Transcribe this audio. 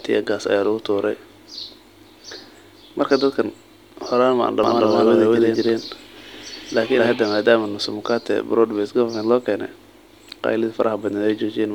ayey uu mudaharadi jiran lakin hada madama broad based government lakene qeylidi faraha badna wey jojiyen